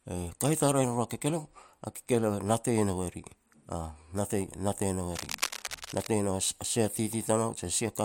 kahet haraeh ne ru a kekeleo, a kekeleo e natei nou eri natei-natei nou eri, natei nou e-e seh a titi tanou, je se tanou